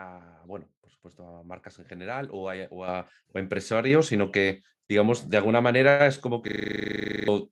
bueno, por supuesto, a marcas en general o o a empresarios, sino que, digamos, de alguna manera es como que mundo